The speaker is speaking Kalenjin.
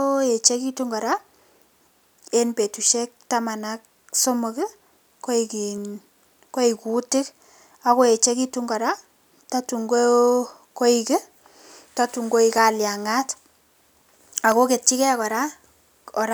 koechekitun koraa en betushek taman ak somok ii koik iin koik kutik ak koechekitun koraa totun koik ii ,koik kaliangat ak koketchikee koraa